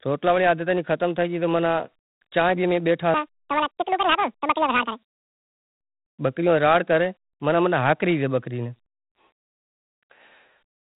روٹلا واڑی عادع اینے ختم تھئی گئی تو معنی چائیں نے بی اینے بے ٹھانا تو معنی کک ڈو کری نے ہاکروں نا تو بکری اولی راڑ کرے۔ بکری ہوے راڑ کرے، معنی ہاکری نے بکری نے